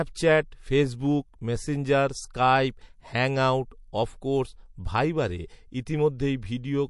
Snapchat, Facebook Messenger, Skype, Hangouts, of course, ভাইবারে ইতিমধ্যেই video